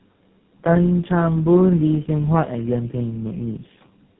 Tan Chan Boon Lee Seng Huat and Yuen Peng McNeice